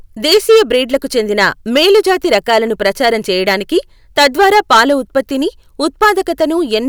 దేశీయ బ్రీడ్లకు చెందిన మేలుజాతి రకాలను ప్రచారం చేయడానికి, తద్వారా పాల ఉత్పత్తిని, ఉత్పాదకతను